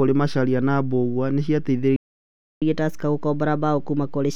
kũri Macharia na Mbugua, nĩ ciateithirie Tusker gũkombora mbao kũma kũrĩ